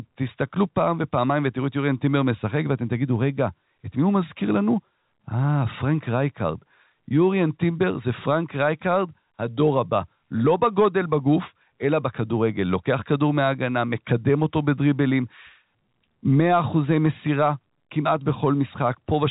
תסתכלו פעם ופעמיים ותראו את יוריאן טימבר משחק, ואתם תגידו, רגע, את מי הוא מזכיר לנו? אה, פרנק רייקארד. יוריאן טימבר זה פרנק רייקארד הדור הבא. לא בגודל בגוף, אלא בכדורגל. לוקח כדור מההגנה, מקדם אותו בדריבלים, 100% אחוזי מסירה כמעט בכל משחק, פה